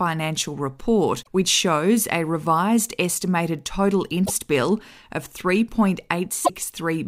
financial report, which shows a revised estimated total interest bill of $3.863